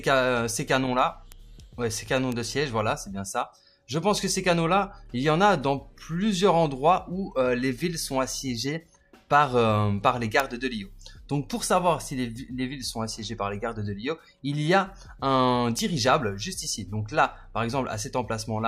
canons là, Ouais, ces canons de siège, voilà, c'est bien ça. Je pense que ces canons là il y en a dans plusieurs endroits où euh, les villes sont assiégées par, euh, par les gardes de Lio. Donc pour savoir si les, villes sont assiégées par les gardes de Lio, il y a un dirigeable juste ici. Donc là, par exemple, à cet emplacement-là